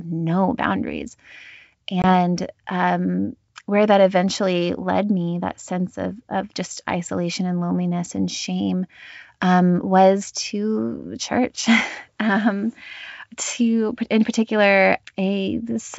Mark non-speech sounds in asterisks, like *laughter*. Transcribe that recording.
no boundaries, and um, where that eventually led me, that sense of, of just isolation and loneliness and shame, um, was to church. *laughs* um, to, in particular, a